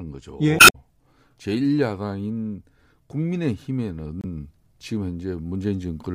거죠. 예. 제1야당인 국민의힘에는 지금 현재 문재인 정권을